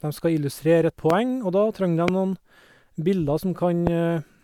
Dem skal illustrere et poeng, og da trenger dem noen bilder som kan